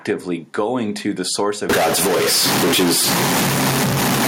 actively going to the source of God's voice, which is